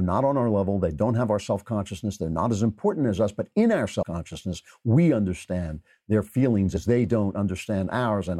not on our level. They don't have our self consciousness. They're not as important as us, but in our self consciousness, we understand their feelings as they don't understand ours. And